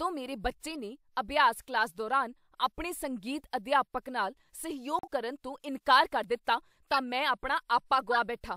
ਮੇਰੇ ਬੱਚੇ ਨੇ ਅਭਿਆਸ ਕਲਾਸ ਦੌਰਾਨ ਆਪਣੇ ਸੰਗੀਤ ਅਧਿਆਪਕ ਨਾਲ ਸਹਿਯੋਗ ਕਰਨ ਤੋਂ ਇਨਕਾਰ ਕਰ ਦਿੱਤਾ ਤਾਂ ਮੈਂ ਆਪਣਾ ਆਪਾ ਗੁਆ ਬੈਠਾ।